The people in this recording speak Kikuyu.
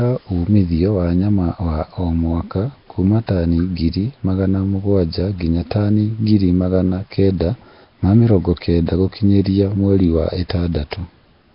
umithio wa nyama wa o mwaka kuuma tani ngiri magana mũgwanja nginya tani ngiri Magana kenda ma mĩrongo kenda gũkinyĩria mweri wa ĩtandatũ